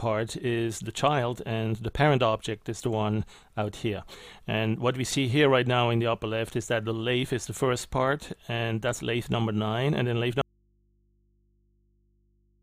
part is the child and the parent object is the one out here. And what we see here right now in the upper left is that the lathe is the first part and that's lathe number 9 and then lathe number